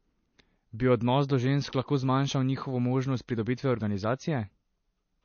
Bi odnos do žensk lahko zmanjšal njihovo možnost pridobitve organizacije?